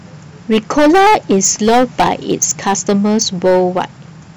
Ricola IS loved By its customers worldwide